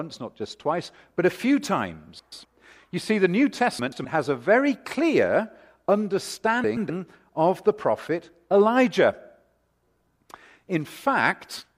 once, not just twice, but a few times. You see, the New Testament has a very clear understanding of the prophet Elijah. In fact,